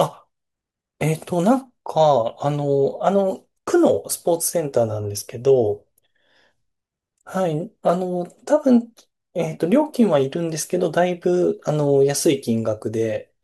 あ、えっと、なんか、あの、あの、区のスポーツセンターなんですけど、はい。あの、多分、えっと、料金はいるんですけど、だいぶ、あの、安い金額で、